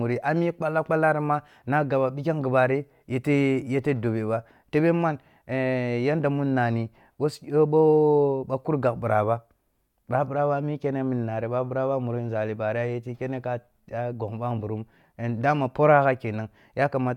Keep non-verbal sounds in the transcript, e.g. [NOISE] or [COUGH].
muri, ami kwalla kwalla rima na gaba pikhem ghi ɓari yete yete dobe ba, tebe man eh yanda mu nnani [HESITATION] ɓa kur gagh ɓira ba ɓa ɓira ba a mi kene mini nari ɓa ɓira ba a muri nȝali ɓari ya yete kene ka [HESITATION] ka, ka gon ɓamburum eh dama poragha kenam, ya kamata